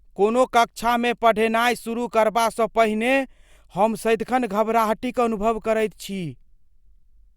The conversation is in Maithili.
कोनो कक्षामे पढ़ेनाइ शुरू करबासँ पहिने हम सदिखन घबराहटि अनुभव करैत छी।